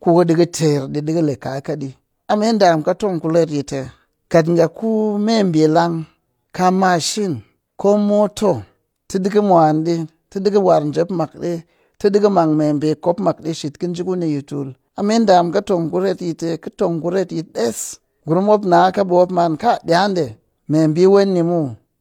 kuɗi kɨ ter ɗi kɨle kaaka ɗi ame ɗamka tong ku retyit hee, kat nga ku meɓi lang kaa machine ko moto tɨ ɗikɨ mwan tɨ ɗikɨ war njep mak ɗi tɨ ɗikɨ mang me ɓikop mak ɗi kɨ njiikuni tul ame ɗamka retyit hee kɨ tong ku retyit ɗes ngurum na ka mop kai ɗiaɗe meɓi ween ni muw.